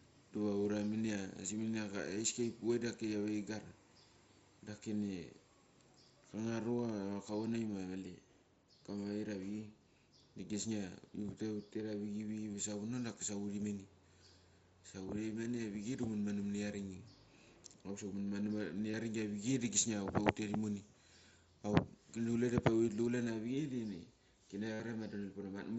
dura ura minia asik minia heiski eipuk daki kiave kigar. Dakini klan arucha kavanei ma mali kameir avichei dik kisnia hutet hutet ivik ivik savono da kasa hurimene. Sa huri mene avichei da humen mano aringi. Auk sa human mono mini zaringi avichei dikisnia hup hutet imone. Auk kini hupe huri tlu klan avichei, dini, kini krare ma donel pono, matmurut